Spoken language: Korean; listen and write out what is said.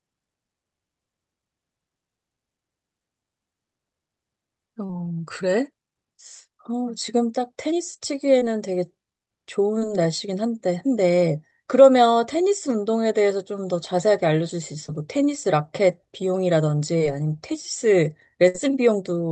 어, 그래? 어, 지금 딱 테니스 치기에는 되게 좋은 날씨긴 한데, 한데 그러면 테니스 운동에 대해서 좀 더 자세하게 알려줄 수 있어? 뭐 테니스 라켓 비용이라든지 아니면 테니스 레슨 비용도